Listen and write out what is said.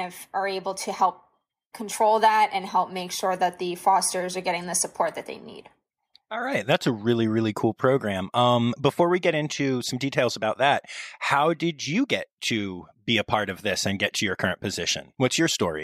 of are able to help control that and help make sure that the fosters are getting the support that they need. All right, that's a really really cool program. Um, before we get into some details about that, how did you get to be a part of this and get to your current position? What's your story?